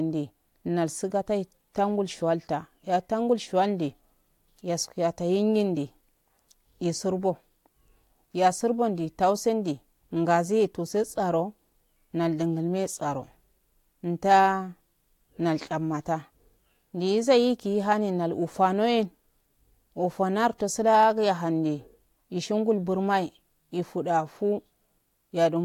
sond na sukata shuwata yatangul shuwal ndi yas kwata yengindi isurbo yasurbo nde taukwata yengindi isurbo yasurbo nde tausonde ngasiye tose tsaro nal dungul ine tsaro mumta nal cham matanaizai ikehe hanel nai ufanoye ofonardo slagu yahandi shun gul burmayi ifuda fu yadinbul